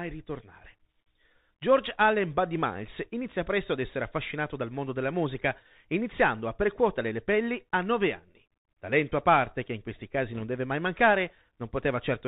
ritornare. George Allen Buddy Miles inizia presto ad essere affascinato dal mondo della musica, iniziando a percuotere le pelli a nove anni. Talento a parte, che in questi casi non deve mai mancare, non poteva certo